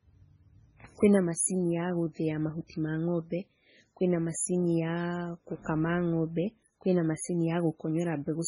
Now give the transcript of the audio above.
Kwĩna macini ya gũthĩa mahuti ma ngombe, kwĩna macini ya gũkama, kwĩna macini ya gũkonyora mbegũ